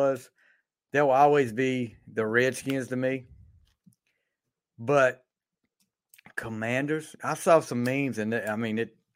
there will always be the Redskins to me. But Commanders, I saw some memes and I mean it.